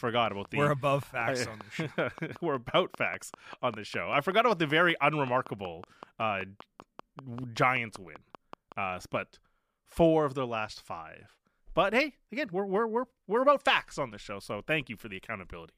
forgot about the We're above facts I, on the show. we're about facts on the show. I forgot about the very unremarkable uh, Giants win. Uh, but four of their last five. But hey, again, we're we're we're we're about facts on this show, so thank you for the accountability